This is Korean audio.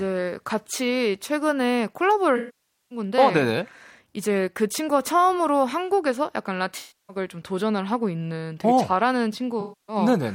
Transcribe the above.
이제 같이 최근에 콜라보를 친구인데. 어, 네네. 이제 그 친구가 처음으로 한국에서 약간 라틴 음악을 좀 도전을 하고 있는 되게 어. 잘하는 친구예요. 네네네.